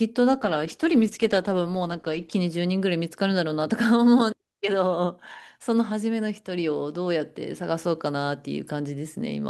っとだから一人見つけたら多分もうなんか一気に10人ぐらい見つかるんだろうなとか 思うんですけど、その初めの一人をどうやって探そうかなっていう感じですね、